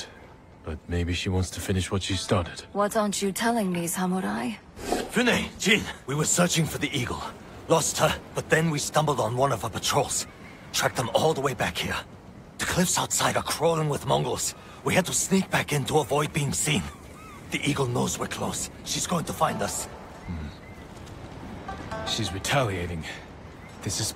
But maybe she wants to finish what she started. What aren't you telling me, Samurai? Fune, Jin, we were searching for the Eagle. Lost her, but then we stumbled on one of her patrols. Tracked them all the way back here. The cliffs outside are crawling with Mongols. We had to sneak back in to avoid being seen. The Eagle knows we're close. She's going to find us. Hmm. She's retaliating. This is